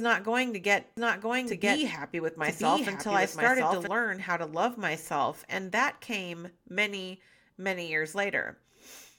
not going to get to be happy with myself until I started to learn how to love myself, and that came many, many years later.